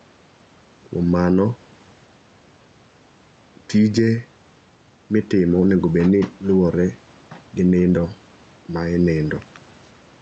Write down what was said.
Kuom mano tije mitimo onego bed ni luwore gi nindo ma in inindo.